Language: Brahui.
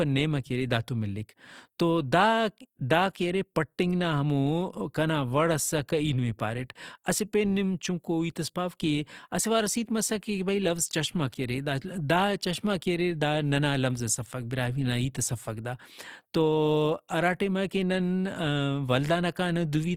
پہ نیمہ کہ ارے داتو ملک ۔تو دا داکہ ارے پٹنگ نا ہمو کنا وڑ اسکہ ای نمے پاریٹ۔ اسہ پین نم چنکو ہیتس پاو کہ اسہ وارس ہیت مسک کہ بھئی لوظ چشمہ کہ ارے دا داچشمہ کہ ارے داننا لوظ ئس افک براہوئی نا ہیتس افک دا۔ تو ہراٹائماکہ نن ولدا نا کانہ دُوی